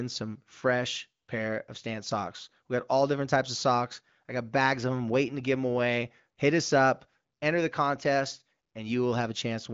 some fresh pair of Stance socks. We got all different types of socks I got bags of them waiting to give them away. Hit us up, enter the contest, and you will have a chance to